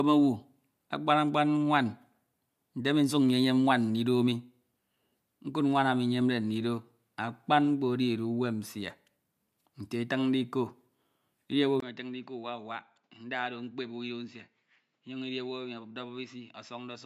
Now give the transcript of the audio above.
owu akpan apkan nwan nte emi nsuk nyeyem nwan ndido akpan mkpo echi edu uwem nsis, nte e tinde iko uwak uwak ndoi oro mkpep uwem nsie, inijuin idi owu emi abupde abup isi, osonde